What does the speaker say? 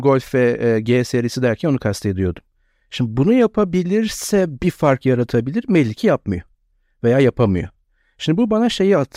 Golf ve e, G serisi derken onu kastediyordum. Şimdi bunu yapabilirse bir fark yaratabilir. Meliki yapmıyor veya yapamıyor. Şimdi bu bana şeyi